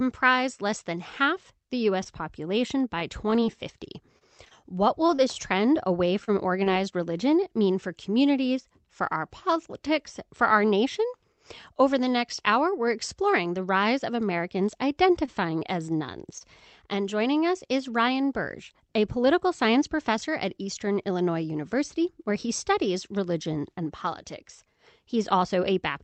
comprise less than half the U.S. population by 2050. What will this trend away from organized religion mean for communities, for our politics, for our nation? Over the next hour, we're exploring the rise of Americans identifying as nones. And joining us is Ryan Burge, a political science professor at Eastern Illinois University, where he studies religion and politics. He's also a Baptist